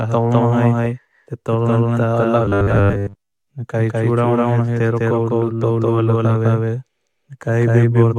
तौलनु। है ते तौलनें ता अलग आवे काहे चूडाओनु है तो तेरे कौलु। तौलु अलग आवे भौर्तन